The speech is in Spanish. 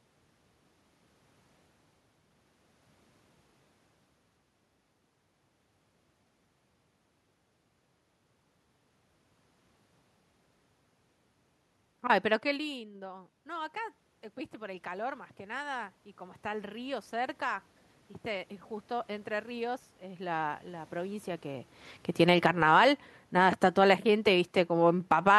Ay, pero qué lindo. No, acá, eh, viste, por el calor más que nada, y como está el río cerca, viste, es justo Entre Ríos es la, la provincia que, que tiene el carnaval. Nada, está toda la gente, viste, como empapada